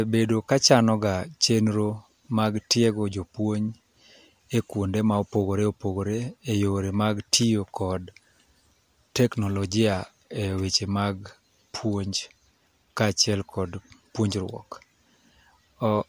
osebedo ka chano ga chenro mag tiego jopuonj e kuonde ma opogore opogore e yore mag tiyo kod teknolojia e weche mag puonj kaachiel kod puonjruok